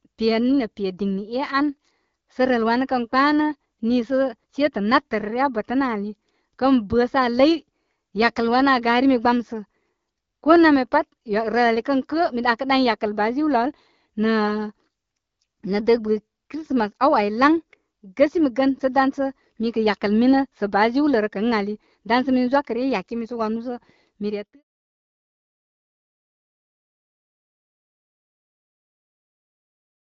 penini pe diŋne ɛ an, sə rəl wanə kə kpanə nil sə shetə nə re ryə aa bətənə' ani kən bəə sə aa ləy, yakəl wanə aa garimi gbamsə. ko namya pat rəl ali kən kəə' mi ɗakə ɗan yakəl baajiwlə al nə'ə'. nə'ə' dəə gbɨɨ krisimas aw ai laŋ gəsimi gən sə dan sə mi kə yakəl minə sə baa jiwlə rə kə' ən ali. Dan sə min zwakə ryə yakimi sə wanu sə mi re təə sə gə pa kə' ən ani. Marəmrrə ryə niŋkə mi re təə' kə min yakal gəsimi kə' ən ali. Diga